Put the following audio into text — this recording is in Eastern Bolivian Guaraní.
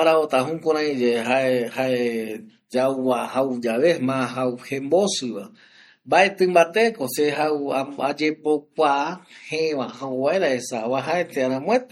aiparavota jukuraiye jae yau va jau yave, ma jau jembosɨ va, mbaetɨ mbate ko se jau ayepokua jëë va jau vaera, esa ojaete, aramoete